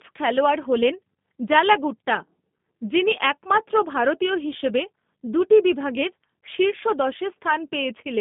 খেলোয়াড় হলেন জ্বালা গুট্টা, যিনি একমাত্র ভারতীয় হিসেবে দুটি বিভাগের শীর্ষ দশে স্থান পেয়েছিলেন।